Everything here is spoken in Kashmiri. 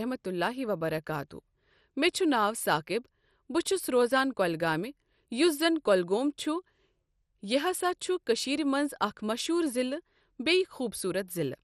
ورحمة الله وبركاته مےٚ چُھ ناو ساقِب۔ بہٕ چھُس روزان کۄلگامہِ یُس زَن کۄلگوم چھُ یہِ ہسا چھُ کٔشیٖر منٛز اَکھ مشہوٗر ضِلعہ بیٚیہِ خوٗبصوٗرَت ضِلعہ۔